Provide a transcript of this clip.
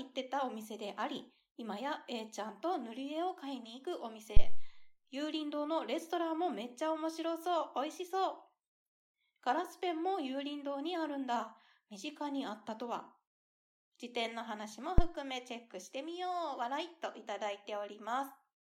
行ってたお店であり、今や A ちゃんと塗り絵を買いに行くお店。有林堂のレストランもめっちゃ面白そう、美味しそう。ガラスペンも有林堂にあるんだ。身近にあったとは。辞典の話も含めチェックしてみよう、笑いといただいております。